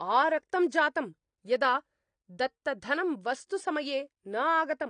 आरक्तं जातम् यदा दत्तधनं वस्तु समये न आगतम्।